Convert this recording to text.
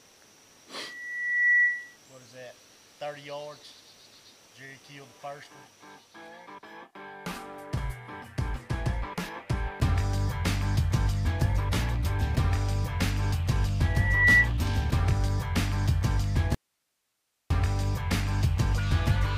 What is that, 30 yards? Jerry Keel the first one.